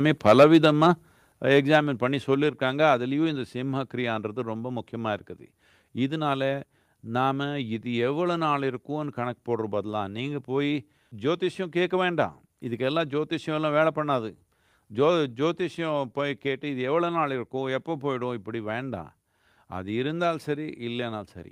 பலவிதமாக எக்ஸாமின் பண்ணி சொல்லியிருக்காங்க அதுலேயும் இந்த சிம்ம கிரியான்றது ரொம்ப முக்கியமாக இருக்குது இதனால நாம் இது எவ்வளோ நாள் இருக்கும்னு கணக்கு போடுற பதிலாக நீங்கள் போய் ஜோதிஷம் கேட்க வேண்டாம் இதுக்கெல்லாம் ஜோதிஷ்யம் எல்லாம் வேலை பண்ணாது ஜோ ஜோதிஷம் போய் கேட்டு இது எவ்வளோ நாள் இருக்கும் எப்போ போயிடும் இப்படி வேண்டாம் அது இருந்தால் சரி இல்லைனாலும் சரி